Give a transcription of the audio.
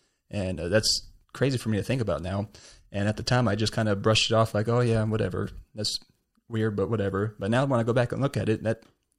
And uh, that's crazy for me to think about now. And at the time, I just kind of brushed it off like, oh, yeah, whatever. That's weird, but whatever. But now when I go back and look at it, that